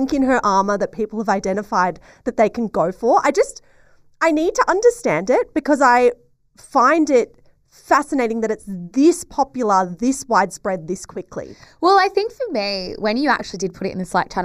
in her armor that people have identified that they can go for? I just, I need to understand it because I find it fascinating that it's this popular, this widespread, this quickly. Well, I think for me, when you actually did put it in the Slack channel,